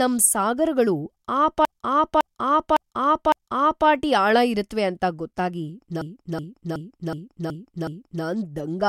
ನಮ್ ಸಾಗರಗಳು ಆ ಪಾಟಿ ಆಳ ಇರತ್ವೆ ಅಂತ ಗೊತ್ತಾಗಿ ನಾನ್‌ ದಂಗಾಗೋದೆ!